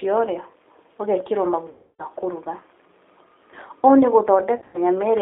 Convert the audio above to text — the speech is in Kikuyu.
ucio rĩ, ũgekĩrwo maguta kuruga. Ũũ nĩ gũthondeka nyama ĩrĩa